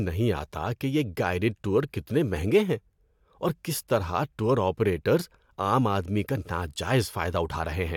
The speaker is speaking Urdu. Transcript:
نہیں آتا کہ یہ گائیڈڈ ٹور کتنے مہنگے ہیں اور کس طرح ٹور آپریٹرز عام آدمی کا ناجائز فائدہ اٹھا رہے ہیں۔